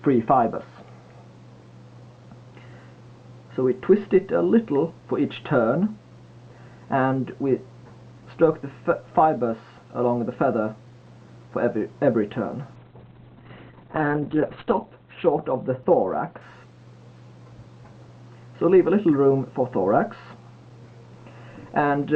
free fibers so we twist it a little for each turn and we stroke the fibers along the feather for every, every turn and uh, stop short of the thorax so leave a little room for thorax and uh,